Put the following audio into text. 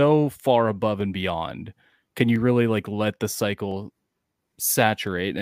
so far above and beyond. Can you really like let the cycle saturate